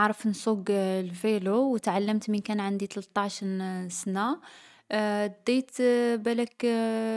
نعرف نسوق الفيلو و تعلمت من كان عندي ثلطاعشن سنة. ديت بالاك